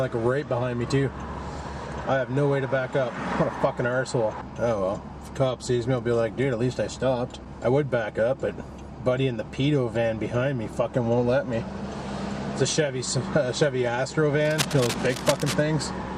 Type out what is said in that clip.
like right behind me too. I have no way to back up. What a fucking asshole. Oh well. If a cop sees me, i will be like, dude, at least I stopped. I would back up, but buddy in the pedo van behind me fucking won't let me. It's a Chevy a Chevy Astro van, you know those big fucking things.